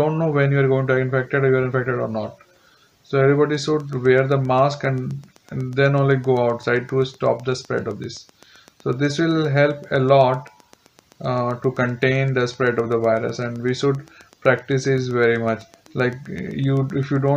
don't know when you are going to be infected or you are infected or not so everybody should wear the mask and, and then only go outside to stop the spread of this so this will help a lot uh, to contain the spread of the virus and we should practice this very much like you if you don't